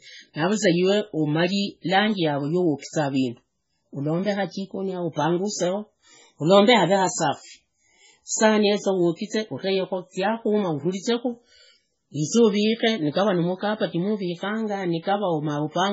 Navuza iwee umari lanji yavo huwogiza vindu ulombe hajikoni yaho ubangusee, ulombe havee hasafi, zisaani yezo uwogize ziree safi, ziakhumaa urulizekhu uzee uvikhe makavati niva nimuurikhanga, ama